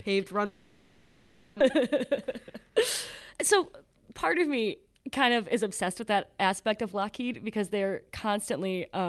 paved runways yeah so part of me kind of is obsessed with that aspect of lockheed because they're constantly